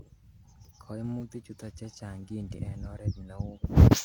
Koimutichuton chechang' kindie en oret